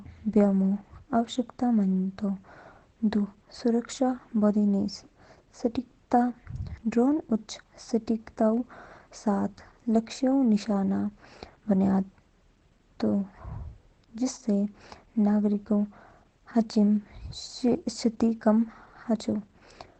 ब्योम आवश्यकता मानितो, दू सुरक्षा बोदी निज। सटीकता ड्रोन उच्च सटीकताऊ साथ लक्ष्योंऊ निशाना बन्या नितो, जिससे नागरिकोंऊ हाचिम क्षति कम हाचो।